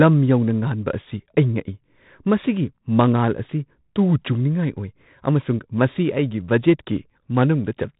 ꯂꯝ ꯌꯧꯅ ꯉꯥꯟꯕ ꯑꯁꯤ ꯑꯩ ꯉꯛꯏ! ꯃꯁꯤꯒꯤ ꯃꯉꯥꯜ ꯑꯁꯤ ꯇꯨ-ꯆꯨꯡꯅꯤꯡꯉꯥꯏ ꯑꯣꯏ, ꯑꯃꯁꯨꯡ ꯃꯁꯤ ꯑꯩꯒꯤ ꯕꯖꯦꯠꯀꯤ ꯃꯅꯨꯡꯗ ꯆꯞ-ꯆꯥꯅ